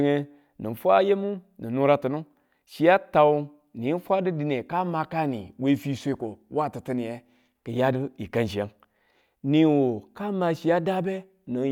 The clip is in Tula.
swenge nu fwayami nu nuratini chi ya tau ni fwadi dine ka makani we fiseko wa tittiye kiyadi ka̱nchiyang niyu kama chiya daabe ni